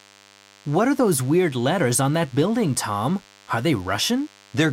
What are those weird letters on that building, Tom? Are they Russian? They're